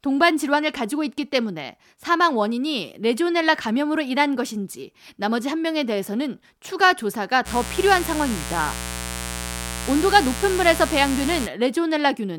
동반 질환을 가지고 있기 때문에 사망 원인이 레조넬라 감염으로 인한 것인지 나머지 한 명에 대해서는 추가 조사가 더 필요한 상황입니다. 온도가 높은 물에서 배양되는 레조넬라균은